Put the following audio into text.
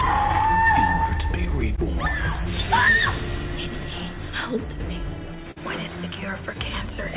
in order to be reborn. Help me. What is the cure for cancer,